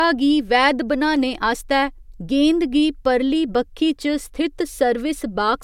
गी वैध बनाने आस्तै गेंद गी परली बक्खी च स्थित सर्विस बाक्स